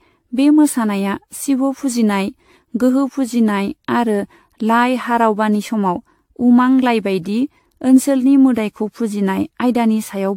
बे मोसानाया शिब फुजिनाय, गोहो फुजिनाय आरो लाई हारावबानि समाव उमां लाईबायदि ओनसोलनि मोदाइखौ फुजिनाय आयदानि सायावबो